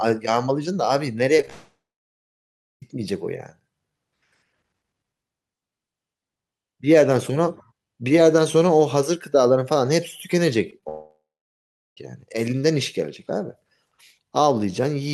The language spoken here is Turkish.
a- yağmalayacaksın da abi nereye Bitmeyecek o yani. Bir yerden sonra bir yerden sonra o hazır gıdaların falan hepsi tükenecek. yani. Elinden iş gelecek abi. Avlayacaksın,